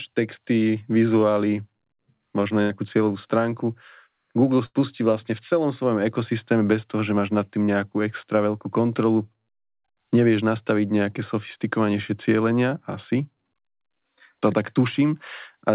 texty, vizuály, možno nejakú cieľovú stránku, Google spustí vlastne v celom svojom ekosystéme bez toho, že máš nad tým nejakú extra veľkú kontrolu. Nevieš nastaviť nejaké sofistikovanejšie cieľenia asi. To tak tuším. A